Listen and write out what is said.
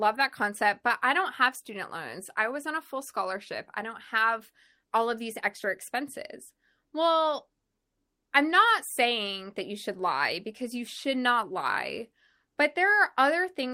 love that concept, but I don't have student loans. I was on a full scholarship. I don't have all of these extra expenses. Well, I'm not saying that you should lie because you should not lie, but there are other things